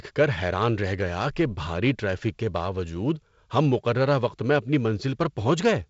کر حیران رہ گیا کہ بھاری ٹریفک کے باوجود ہم مقررہ وقت میں اپنی منزل پر پہنچ گئے!